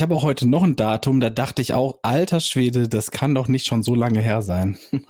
habe auch heute noch ein Datum, da dachte ich auch, alter Schwede, das kann doch nicht schon so lange her sein.